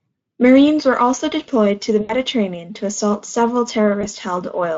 Marines were also deployed to the Mediterranean to assault several terrorist-held oil